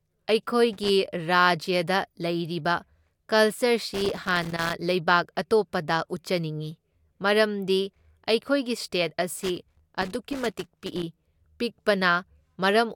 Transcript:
ꯑꯩꯈꯣꯏꯒꯤ ꯔꯥꯖ꯭ꯌꯗ ꯂꯩꯔꯤꯕ ꯀꯜꯆꯔꯁꯤ ꯍꯥꯟꯅ ꯂꯩꯕꯥꯛ ꯑꯇꯣꯞꯄꯗ ꯎꯠꯆꯅꯤꯡꯏ, ꯃꯔꯝꯗꯤ ꯑꯩꯈꯣꯏꯒꯤ ꯁ꯭ꯇꯦꯠ ꯑꯁꯤ ꯑꯗꯨꯛꯀꯤ ꯃꯇꯤꯛ ꯄꯤꯛꯏ, ꯄꯤꯛꯄꯅ ꯃꯔꯝ